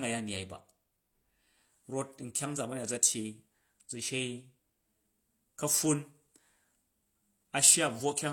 a̱ya nnyai ba, rot nkyang zamani na za tyyi zu shei, ka̱pffun a shya u bvwo kyang